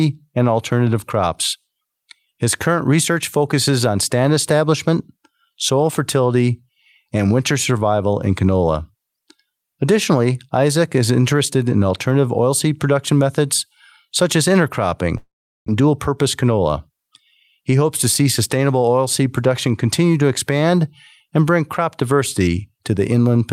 and alternative crops. His current research focuses on stand establishment, soil fertility, and winter survival in canola. Additionally, Isaac is interested in alternative oilseed production methods such as intercropping and dual purpose canola. He hopes to see sustainable oilseed production continue to expand and bring crop diversity to the inland